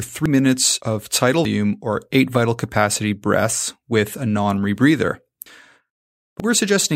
three minutes of tidal volume or eight vital capacity breaths with a non-rebreather. But we're suggesting